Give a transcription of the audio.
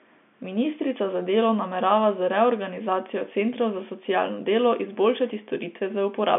Ministrica za delo namerava z reorganizacijo centrov za socialno delo izboljšati storitve za